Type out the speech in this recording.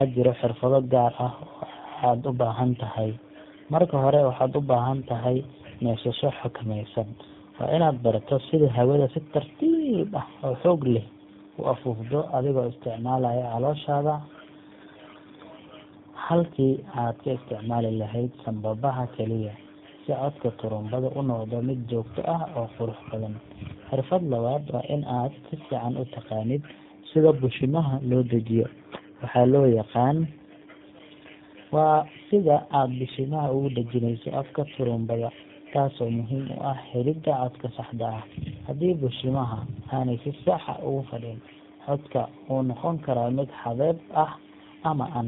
jiro xirfado gaar ah oo aad u baahan tahay .Marka hore waxaad u baahan thay neefsasho xakameysan . Waa inaad barato sida hawada si tartiib leh oo xoog leh u afuufto adigoo isticmaalayo calooshada, halkii aa isticmaali laheed sambabaha kaliya si codka turumbada u noqdo mid joogto ah oo qurux badan . Xirfdad labaad, waa in aad sifiican u taqaanid sida bishimaha loo dajiyo waxaa loo yaqaan..,waa sida aad bishimaha ugu dhajinayso afka turumbada tasoo muhim u ah helidda codka saxda ah, haddii bishimaha aney si sax ah ugu fadhin, codka wuxuu noqon karaa mid xabeeb ah ama aan